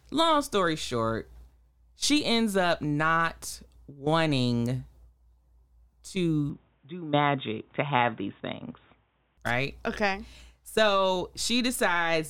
long story short, she ends up not wanting to do magic to have these things, right? Okay. So she decides